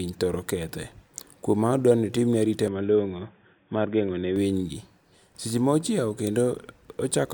winy thoro kethe kuom mano duarore ni itimne arita malongo' mar gengo'ne winygi, seche ma ochiago kendo ochako